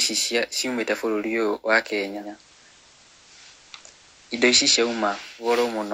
ici ciumĩte bũrũri ũyũ wa kenya , indo ici ciauma goro mũno,